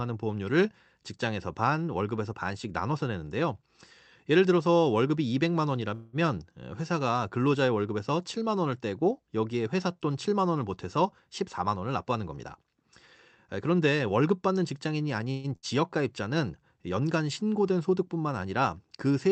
보험료를 직장에서 반, 월급에서 반씩 나눠서 내는데요. 예를 들어서 월급이 200만 원이라면 회사가 근로자의 월급에서 7만 원을 떼고 여기에 회사 돈 7만 원을 보태서 14만 원을 납부하는 겁니다. 그런데 월급 받는 직장인이 아닌 지역가입자는 연간 신고된 소득뿐만 아니라 그